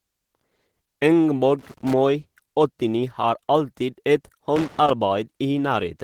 Ingeborg Moi (89) har alltid et håndarbeid i nærheten.